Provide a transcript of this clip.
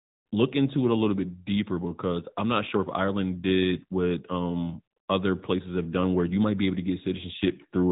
look into it a little bit deeper because I'm not sure if Ireland did what um, other places have done, where you might be able to get citizenship through